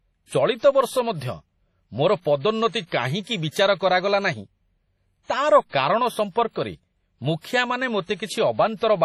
ଚଳିତ ବର୍ଷ ମଧ୍ୟ ମୋର ପଦୋନ୍ନତି କାହିଁକି ବିଚାର କରାଗଲାନାହିଁ ତା'ର କାରଣ ସମ୍ପର୍କରେ ମୁଖିଆମାନେ ମୋତେ କିଛି ଅବାନ୍ତର